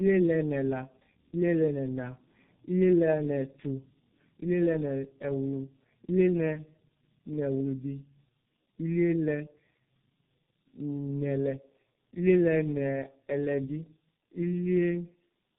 nɛla, iliɛlɛ nɛna, iliɛwla nɛtu, iliɛlɛ nɛwlu, iliɛnɛ nɛwludi, iliɛlɛ nɛlɛ, iliɛlɛ nɛlɛdi, ilie